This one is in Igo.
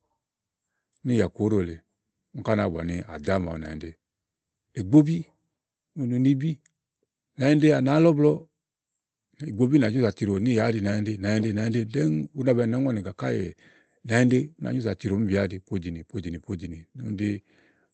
Níyà ku ódòle ù kɔ na wone a ɖàa mla nànyiɖe Ìgbobí Ùnibí nànyiɖe à nàá lɔ iblɔɔ̀. Ìgbobí nà nyo zàa tiɖò níyà àɖi nànyiɖe nànyiɖe nànyiɖe nànyiɖe ɖɛ̀ɛ̀ una bàni nɔ̀ ŋɔ́ni kàèe nànyi ɖe bù nà nyò zàa tiɖó níyà àɖi podìni podìni podìni. Ùni ɖi